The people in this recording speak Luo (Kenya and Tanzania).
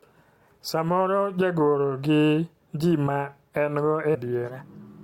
Samoro jagoro gi ji ma engo e adiera.